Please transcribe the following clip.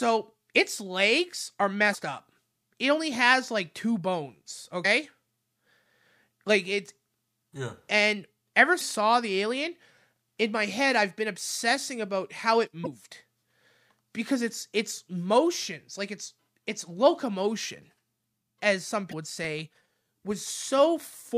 So, its legs are messed up. It only has like two bones, okay? Like it's Yeah. And ever saw the alien, in my head I've been obsessing about how it moved. Because it's it's motions, like it's it's locomotion, as some would say, was so